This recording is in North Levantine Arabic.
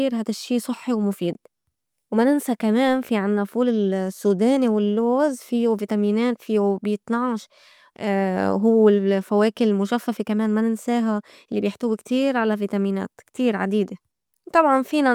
هيدا الشّي صُحّي ومُفيد. وما ننسى كمان في عنّا فول السّوداني واللّوز فيو فيتامينات فيو بي طناعش، وهوّ الفواكه المجفّفة كمان ما ننساها الّي بيحتوي كتير على فيتامينات كتير عديدة. وطبعاً فينا